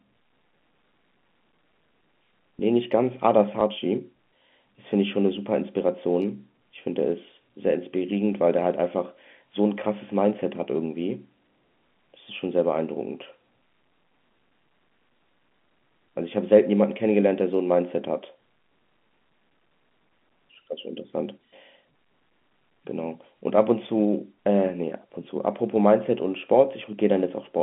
Nee, nicht ganz. Ada Sarchi. Das finde ich schon eine super Inspiration. Ich finde, der ist sehr inspirierend, weil der halt einfach so ein krasses Mindset hat irgendwie. Das ist schon sehr beeindruckend. Also ich habe selten jemanden kennengelernt, der so ein Mindset hat. Ganz schön interessant. Genau. Und ab und zu, äh, nee, ab und zu. Apropos Mindset und Sport, ich gehe dann jetzt auch Sport